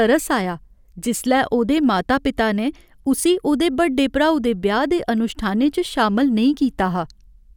तरस आया जिसलै ओह्दे माता पिता ने उस्सी ओह्दे बड्डे भ्राऊ दे ब्याह् दे अनुश्ठानें च शामल नेईं कीता हा।